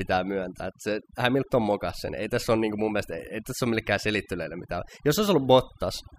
pitää myöntää. Että se Hamilton mokas sen. Ei tässä ole niin kuin mun mielestä, ei, tässä ole millekään selittelyille mitään. Jos olisi ollut Bottas,